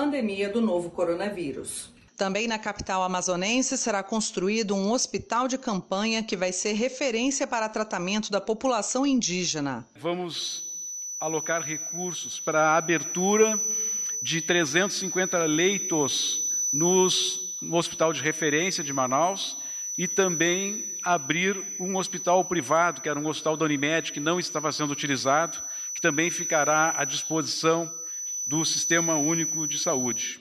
pandemia do novo coronavírus. Também na capital amazonense será construído um hospital de campanha que vai ser referência para tratamento da população indígena. Vamos alocar recursos para a abertura de 350 leitos nos, no Hospital de Referência de Manaus e também abrir um hospital privado, que era um hospital da Unimed, que não estava sendo utilizado, que também ficará à disposição do Sistema Único de Saúde.